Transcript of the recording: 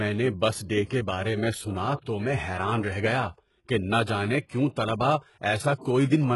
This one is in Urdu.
میں نے بس ڈے کے بارے میں سنا تو میں حیران رہ گیا کہ نہ جانے کیوں طلبہ ایسا کوئی دن